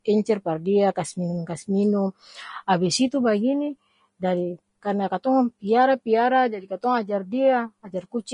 encer par dia, kas minum-kas minum abis itu bagini, dari karna katong piara-piara jadi katong ajar dia, ajar kucing